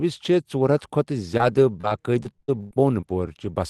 چھےٚ ژۄر ہتھَ کھۅتہٕ زیادٕ باقاعدٕ تہٕ بۅن پورچہِ بسہٕ